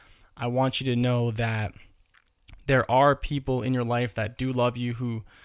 I want you to know that there are people in your life that do love you, who